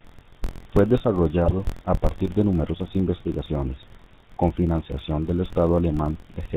Fue desarrollado a partir de numerosas investigaciones, con financiación del estado Alemán de